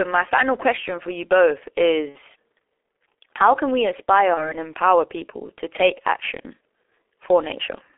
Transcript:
my final question for you both is how can we inspire and empower people to take action for nature?